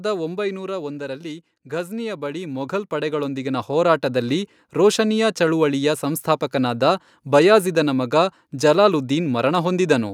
ಒಂಬೈನೂರ ಒಂದರಲ್ಲಿ, ಘಜ್ನಿಯ ಬಳಿ ಮೊಘಲ್ ಪಡೆಗಳೊಂದಿಗಿನ ಹೋರಾಟದಲ್ಲಿ ರೋಶನಿಯಾ ಚಳುವಳಿಯ ಸಂಸ್ಥಾಪಕನಾದ ಬಯಾಜಿ಼ದನ ಮಗ ಜಲಾಲುದ್ದೀನ್ ಮರಣ ಹೊಂದಿದನು.